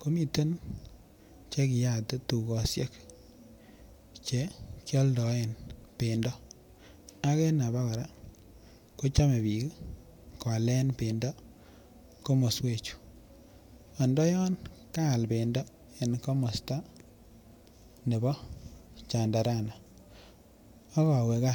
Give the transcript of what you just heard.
komiten Che kiyat tugosiek Che kialdaen bendo ak en abakora kochome bik koalen bendo komoswechu anda yon kaal bendo komosta nebo chandarana ak awe gaa